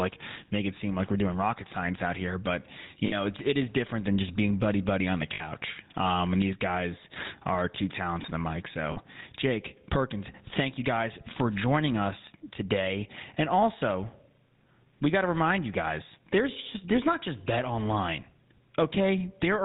like make it seem like we're doing rocket science out here, but you know, it's, it is different than just being buddy buddy on the couch. Um, and these guys are too talented on the mic. So, Jake Perkins, thank you guys for joining us today. And also, we got to remind you guys, there's just there's not just bet online. Okay, there are